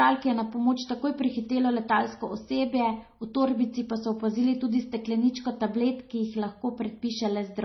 Igralki je na pomoč takoj prihitelo letalsko osebje, v torbici pa so opazili tudi stekleničko tablet, ki jih lahko predpiše le